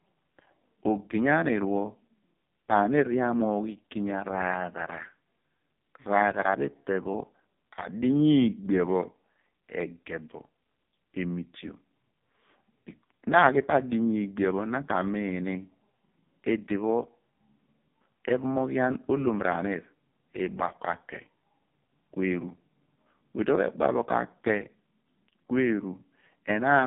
ogey ahnir pho po anir di amoogh igey araaghara raaghara pho ipe pho adinya igbia pho eye bo emiteom na aghi po adinya ilgbia pho na ka miin ni idipho ephomoghion olhom r'anir idua k'ake ku eru ku iduon edua bo k'ake ku eru enaan